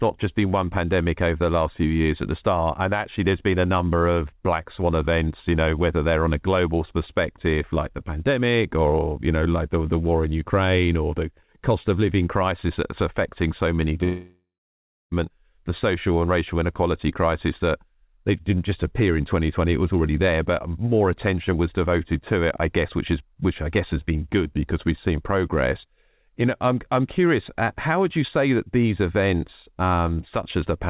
not just been one pandemic over the last few years at the start, and actually there's been a number of black swan events. You know, whether they're on a global perspective, like the pandemic, or you know, like the the war in Ukraine, or the cost of living crisis that's affecting so many different moment, the social and racial inequality crisis that they didn't just appear in 2020 it was already there but more attention was devoted to it i guess which is which i guess has been good because we've seen progress you know i'm i'm curious uh, how would you say that these events um, such as the